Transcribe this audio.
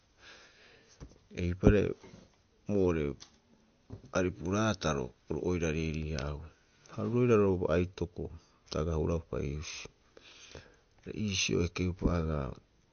Eipare boore, aripu raataro oru oira a riirii- haraaba. Ha oru roira ro bo aitoko ta aga huraupa iisio. Are iisio o eke'upa agaa